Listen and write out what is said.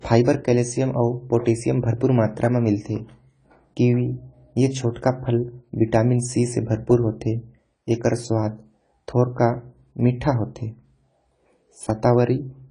Fibre calcium आऊ potassium भरपूर मात्रा में मिलते। किवी ए छोटका फल विटामिन सी से भरपूर होते। एकर स्वाद थोड़ा मीठा होते शतावरी